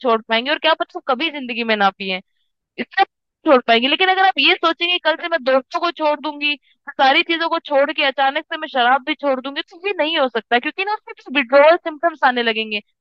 छोड़ पाएंगे और क्या पता कभी जिंदगी में ना पिए इतना नहीं छोड़ पाएंगे लेकिन अगर आप ये सोचेंगे कल से मैं दोस्तों को छोड़ दूंगी मैं सारी चीजों को छोड़ के अचानक से मैं शराब भी छोड़ दूंगी तो ये नहीं हो सकता क्योंकि ना उसमें कुछ विड्रोवल सिम्टम्स आने लगेंगे